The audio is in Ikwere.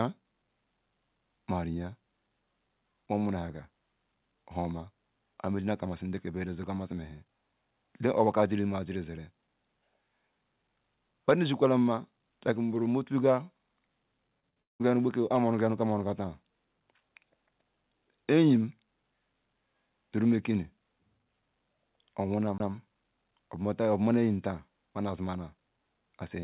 momona hagal oha mege naka massin nde bera simassi nu hen badon shiqualan like ki bro moronga ron bake ka moronga iyin nu pu mekini owonam oboma iyin tan